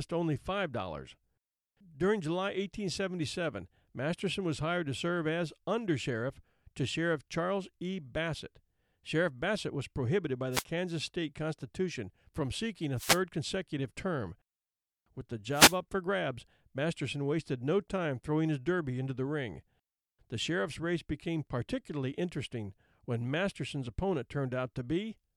only $5. During July 1877, Masterson was hired to serve as under sheriff to Sheriff Charles E. Bassett. Sheriff Bassett was prohibited by the Kansas state constitution from seeking a third consecutive term. With the job up for grabs, Masterson wasted no time throwing his derby into the ring. The sheriff's race became particularly interesting when Masterson's opponent turned out to be